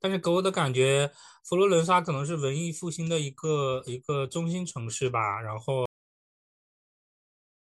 但是给我的感觉，佛罗伦萨可能是文艺复兴的一个一个中心城市吧。然后